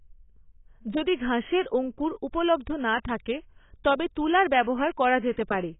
যদি ঘাসের অঙ্কুর উপলব্ধ না থাকে তবে তুলার ব্যবহার করা যেতে পারে।